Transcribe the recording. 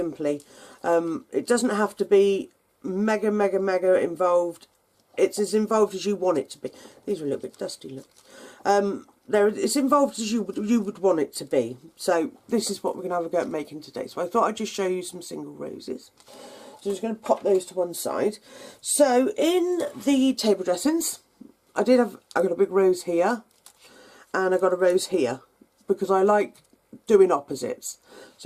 simply. Um, it doesn't have to be mega mega mega involved. It's as involved as you want it to be. These are a little bit dusty look. Um, there, it's involved as you would, you would want it to be. So this is what we're going to have a go at making today. So I thought I'd just show you some single roses. So I'm just going to pop those to one side. So in the table dressings, I did have, I got a big rose here and I got a rose here because I like doing opposites.